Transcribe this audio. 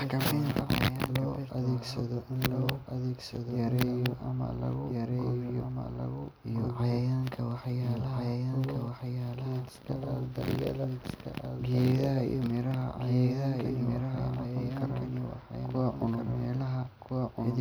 Xakamaynta cayayaanka beerta waa hab loo adeegsado in lagu yareeyo ama lagu baabi’iyo cayayaanka waxyeellada u geysta dalagyada, geedaha iyo miraha. Cayayaankani waxay noqon karaan kuwo cuna